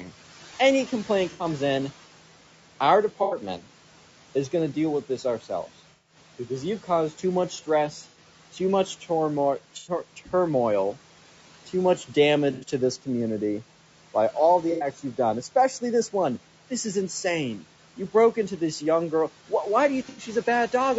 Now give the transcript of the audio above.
any complaint comes in, our department is going to deal with this ourselves because you've caused too much stress, too much turmoil, tur- turmoil, too much damage to this community by all the acts you've done, especially this one. This is insane. You broke into this young girl. Wh- why do you think she's a bad dog